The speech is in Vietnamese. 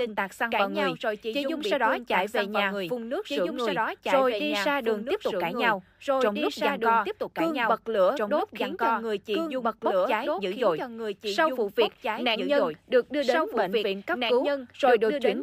Linh. Cãi nhau rồi chị Dung bị Cương tạt xăng vào người. Chị Dung sau đó chạy về nhà, phun nước rửa người, rồi đi ra đường tiếp tục cãi nhau. Trong lúc giằng co, Cương bật lửa đốt khiến cho người chị Dung bốc cháy dữ dội. Sau vụ việc, nạn nhân được đưa đến